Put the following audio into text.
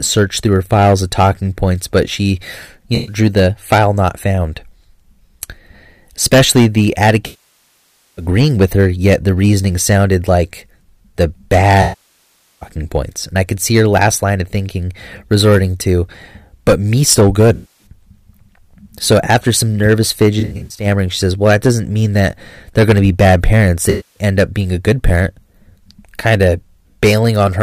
searched through her files of talking points, but she, you drew the file not found. Especially the added agreeing with her, yet the reasoning sounded like the bad talking points. And I could see her last line of thinking resorting to, but me still good, So after some nervous fidgeting and stammering, she says, Well, that doesn't mean that they're going to be bad parents. They end up being a good parent, kind of bailing on her